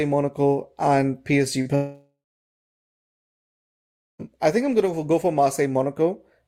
Monaco, and PSG I think I'm gonna go for Marseille, Monaco.